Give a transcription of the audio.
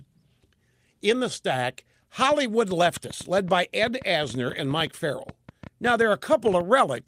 in the stack Hollywood leftists, led by Ed Asner and Mike Farrell. Now, they're a couple of relics,